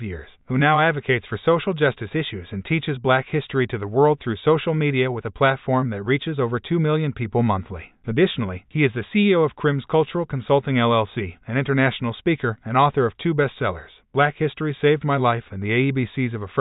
years, who now advocates for social justice issues and teaches black history to the world through social media with a platform that reaches over 2 million people monthly. Additionally, he is the CEO of Crim's Cultural Consulting LLC, an international speaker and author of two bestsellers, Black History Saved My Life and the ABCs of